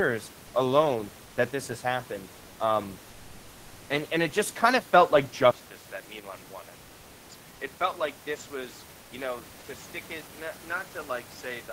years alone that this has happened. Um, and and it just kind of felt like justice that Milan won at the end of this. It felt like this was, you know, to stick it not, not to like say like,